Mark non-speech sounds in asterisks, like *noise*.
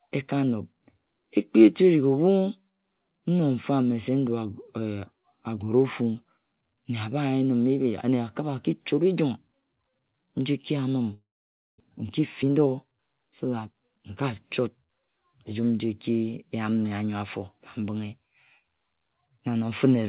eka-nobh. Ekpi etu erig. ebhu nnog mfam mese ndue agore ofu nne abha yenin. Maybe *unintelligible* nne akhibha, akichot ejum nji ekiyamm nki fii ndo so that *unintelligible* nka chot ejum nji ekayam nne anyo-afo ka mbinghe. Na nong finerong